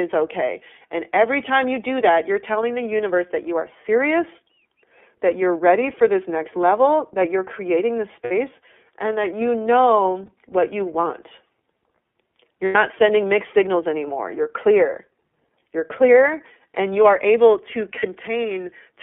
is okay. And every time you do that, you're telling the universe that you are serious, that you're ready for this next level, that you're creating the space, and that you know what you want. You're not sending mixed signals anymore. You're clear. You're clear and you are able to contain to